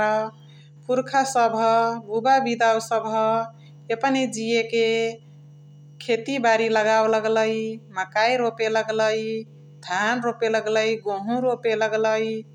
पुर्खा सबह बुवाअ बिदावो सबह एपनही जियके खेती बारी लगावे लगलाई, मकाइ लगावे लगलाई, धान रोपे लगलाई, गोहु रोपे लगलाई,